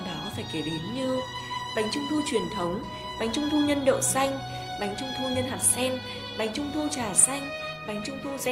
đó phải kể đến như bánh trung thu truyền thống, bánh trung thu nhân đậu xanh, bánh trung thu nhân hạt sen, bánh trung thu trà xanh, bánh trung thu dẻo,